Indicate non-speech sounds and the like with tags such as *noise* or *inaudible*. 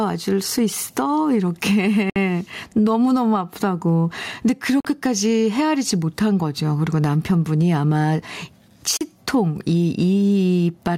와줄 수 있어? 이렇게. *laughs* 너무너무 아프다고. 근데 그렇게까지 헤아리지 못한 거죠. 그리고 남편분이 아마 치통, 이 이빨